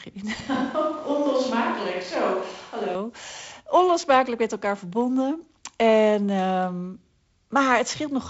je dit nou? Onlosmakelijk, zo, hallo. Onlosmakelijk met elkaar verbonden. En, ehm, maar het scheelt